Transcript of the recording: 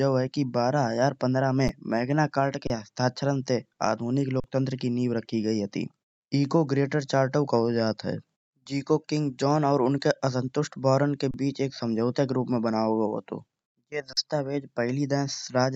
जो है कि बारह सौ पंद्रह में मैग्नाकार्टा हस्ताक्षरण से आधुनिक लोकतंत्र की नींव रखी गई हती। ईको ग्रेटर चार्टरु कहो जात है । जीको किंग जॉन और उनके असंतुष्ट बारान के बीच एक समझौता के रूप में बनाओ गाओ हतो। ये दस्तावेज पहलिदाए